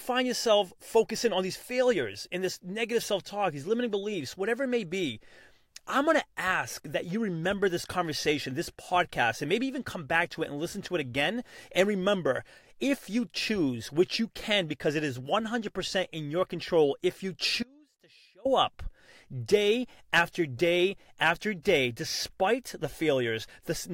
find yourself focusing on these failures and this negative self talk, these limiting beliefs, whatever it may be. I'm going to ask that you remember this conversation, this podcast, and maybe even come back to it and listen to it again. And remember, if you choose, which you can because it is 100% in your control, if you choose up day after day after day, despite the failures, the